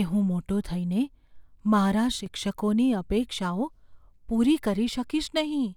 હું મોટો થઈને મારા શિક્ષકોની અપેક્ષાઓ પૂરી કરી શકીશ નહીં.